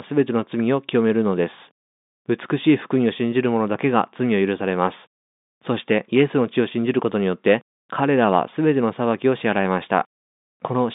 全ての罪を清めるのです。美しい福音を信じる者だけが罪を許されます。そしてイエスの血を信じることによって彼らは全ての裁きを支払いました。この